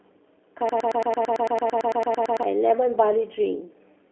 Kacang and Lemon Barley Drink